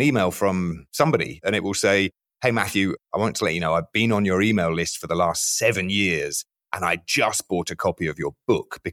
email from somebody, and it will say, Hey, Matthew, I want to let you know I've been on your email list for the last seven years, and I just bought a copy of your book